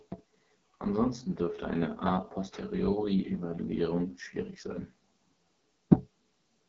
Ansonsten dürfte eine a posteriori-Evaluierung schwierig sein.